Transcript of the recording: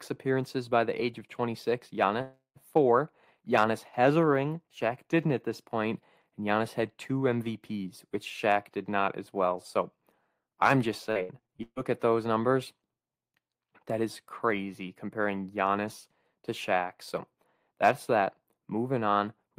appearances by the age of 26. Giannis four. Giannis has a ring. Shaq didn't at this point. And Giannis had two MVPs, which Shaq did not as well. So I'm just saying, you look at those numbers, that is crazy comparing Giannis to Shaq. So that's that. Moving on,